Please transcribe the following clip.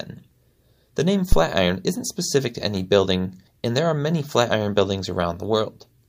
The name Flatiron isn't specific to any building, and there are many flatiron buildings around the world.